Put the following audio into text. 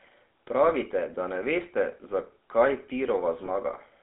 Pravite, da ne veste, zakaj pirova zmaga.